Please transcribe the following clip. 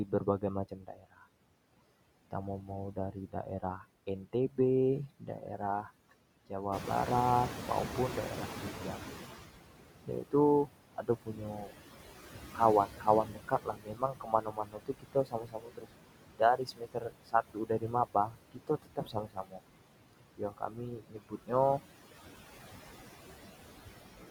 berbagai macam daerah, kito mau-mau dari daerah ntb, daerah jawa barat, maupun daerah jogja, sayo tu ado punyo kawan-kawan dekat lah memang kemano-mano kito samo-samo terus dari semester satu, dari maba kito tu tetap samo-samo itu kami nyebut nyo